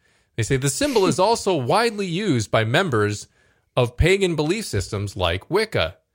they say the symbol is also widely used by members of pagan belief systems like wicca